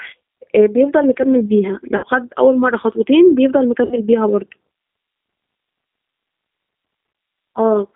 آه، بيفضل مكمل بيها لو خد أول مرة خطوتين بيفضل مكمل بيها برضه اه